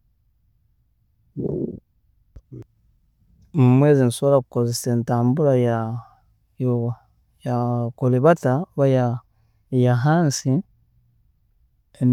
mumweezi nsobola kukozesa entambura ya- yokurubata oba eya hansi